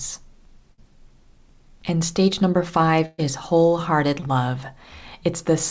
And stage number five is wholehearted love. It's the